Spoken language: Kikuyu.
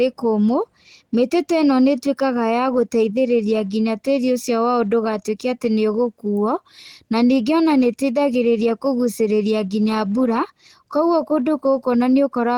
nĩ kũmũ mĩtĩ ta ĩno nĩ ĩtuĩkaga ya gũteithĩrĩria nginya tĩri ũcio wao ndũgatuĩke atĩ nĩ ũgũkuo. Na ningĩ ona nĩ ĩteithagia nginya kũgucĩrĩria mbura, koguo ona kũndũ gũkũ ona nĩ ũkoraga